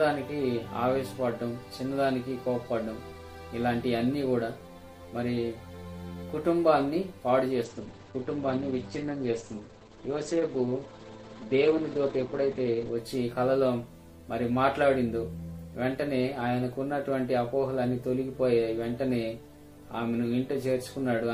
చిన్నదానికి ఆవేశపడడం చిన్నదానికి కోపపడడం ఇలాంటివన్నీ కూడా మరి కుటుంబాన్ని పాడు చేస్తుంది కుటుంబాన్ని విచ్ఛిన్నం చేస్తుంది యువసేపు దేవుని దోత ఎప్పుడైతే వచ్చి కళలో మరి మాట్లాడిందో వెంటనే ఆయనకున్నటువంటి అపోహలన్నీ తొలగిపోయాయి వెంటనే ఆమెను ఇంట చేర్చుకున్నాడు